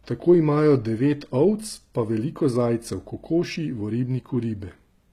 Tako imajo devet ovc pa veliko zajcev, kokoši, v ribniku ribe ...